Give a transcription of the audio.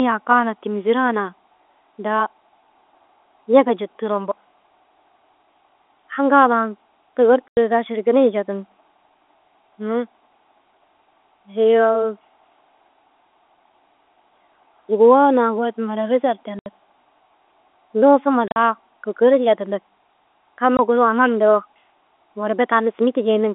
aka hunaa tîmzira hunaa daha yege jik turompug haŋga hunaa gigirtu daha šergeniye jedinig. Ũũ iyoo yûguwaa na gowotimare ôroza ru cendig. Duusu ma daha kêkera jedindig. Amma guru hamal ndiroo werebet ai sîmiti jeeyindiŋa